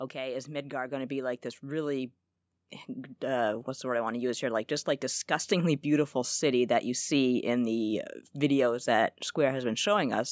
okay, is Midgar going to be like this really uh, what's the word I want to use here? Like just like disgustingly beautiful city that you see in the uh, videos that Square has been showing us,